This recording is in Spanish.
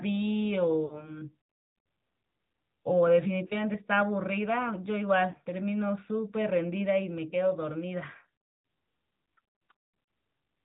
vi o, mm, o definitivamente está aburrida, yo igual termino súper rendida y me quedo dormida.